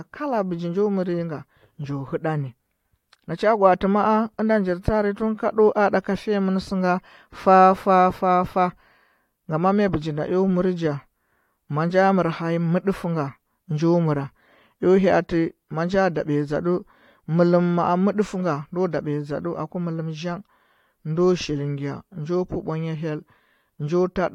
kala bɚgi njo mɚr nyi njo hɚnda nɚ mo cho gwaatɚ mo. a njir tun kandu a nda ka fiya mɚn sɚga fafafa nga mɚ bɚgi nda eo mɚrɚ nja ma nja mɚr hanyi mɚdɚfɚu nga njo mɚro eo hya a lɚ ma nja daɗɚ dzadu mɚllum zhang ndo shili gya njo pea bwanya hyel njo ta